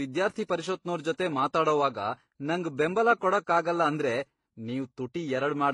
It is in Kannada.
ವಿದ್ಯಾರ್ಥಿ ಪರಿಷತ್ನೋರ್ ಜೊತೆಗ್ ಮಾತಾಡೋವಾಗ ನಂಗ್ ಬೆಂಬಲ ಕೊಡಕ್ಕಾಗಲ್ಲ ಅಂದ್ರೆ ನೀವ್ ತುಟಿ ಎರಡ್